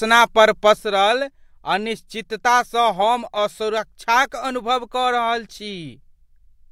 पर पसरल अनिश्चिततासँ हम असुरक्षाक अनुभव कऽ रहल अछि।